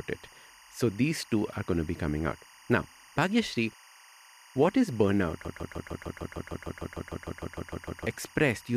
it? So these two are going to be coming out. Now, Bhagyashree, what is burnout? expressed,